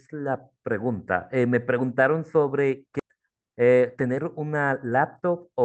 la pregunta. Eh, me preguntaron sobre qué eh, tener una laptop